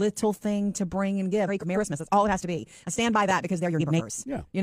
little thing to bring and give. Merry Christmas. That's all it has to be. I stand by that because they're your neighbors. Yeah. You